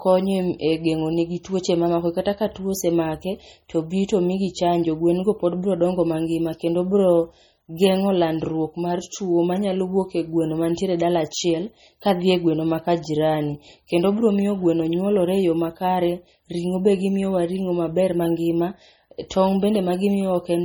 konyo e geng'onegi tuwoche mamoko kata ka tuwo osemake, tobi to omigi chanjo gwen go pod biro dongo mangima kendo biro geng'ol andruok mar tuwo manyalo wuok e gweno mantiere e dala achiel kadie egweno makajirani, kendo biro miyo gweno nyuolore e yo makare, ring'o be gimiyowa ringo maber mangima, tong' bende magimiyowa oken